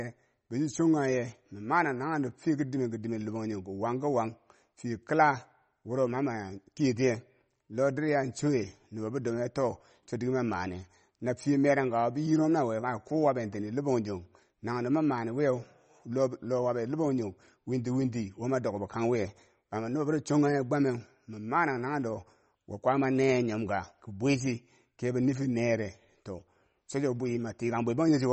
boochi chongannye man marangran naghen do fiye ki dimen kidemen fo lobangjong ki wang kiwank fiye kila wuro mama kiye tiya lodirya choye nubobi dome to chodike ma mane na fiye merangkako boyironghum naweu, kanghe ku wabe tini lanbangjong nanghendo ma mani wiyeu lo wabeu labangjong winti winti womadok bo kang wiye kanghe nuboburo chongkangye gwameu minmaran naghen dowo kwama ne ye nyomka ki bwichi kebo nifir niyere to, Chocho bwi ma tikan bwe bangjighe